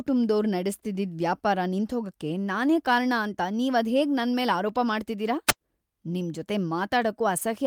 ಕುಟುಂಬ್ದೋರ್‌ ನಡೆಸ್ತಿದ್ದಿದ್ ವ್ಯಾಪಾರ ನಿಂತ್ಹೋಗಕ್ಕೆ ನಾನೇ ಕಾರಣ ಅಂತ ನೀವ್‌ ಅದ್ಹೇಗ್‌ ನನ್ಮೇಲ್‌ ಆರೋಪ ಮಾಡ್ತಿದೀರ? ನಿಮ್‌ ಜೊತೆ ಮಾತಾಡಕ್ಕೂ ಅಸಹ್ಯ